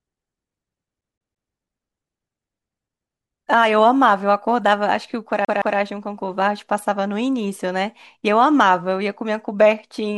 Ah, eu amava, eu acordava, acho que o Coragem com o Covarde passava no início, né? E eu amava, eu ia com minha cobertinha,